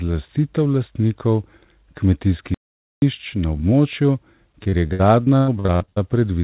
razlastitev lastnikov kmetijskih zemljišč na območju, kjer je gradnja obrata predvidena.